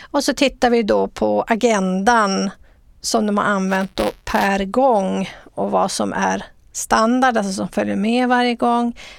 Och så tittar vi då på agendan som de har använt per gång och vad som är standard, alltså som följer med varje gång